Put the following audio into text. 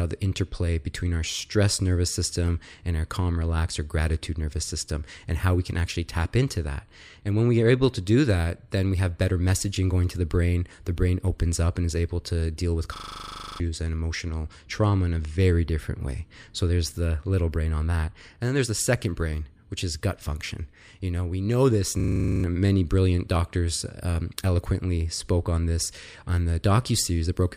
about the interplay between our stress nervous system and our calm, relax, or gratitude nervous system and how we can actually tap into that. And when we are able to do that, then we have better messaging going to the brain. The brain opens up and is able to deal with issues and emotional trauma in a very different way. So there's the little brain on that. And then there's the second brain, which is gut function. You know, we know this many brilliant doctors um, eloquently spoke on this on the docu series, the Broken